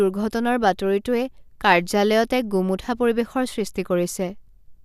দুৰ্ঘটনাৰ বাতৰিটোৱে কাৰ্য্যালয়ত এক গোমোঠা পৰিৱেশৰ সৃষ্টি কৰিছে।